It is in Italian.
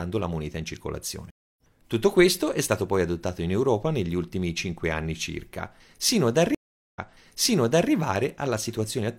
la moneta in circolazione. Tutto questo è stato poi adottato in Europa negli ultimi 5 anni circa, sino ad arrivare alla situazione